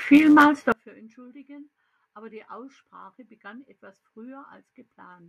vielmals dafür entschuldigen, aber die Aussprache begann etwas früher als geplant.